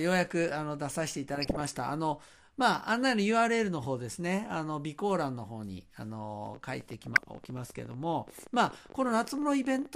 ようやくあの出させていただきました。あの、まあ案内の URL の方ですね、あの、備考欄の方に、あの、書いてきま、おきますけども、まあこの夏のイベン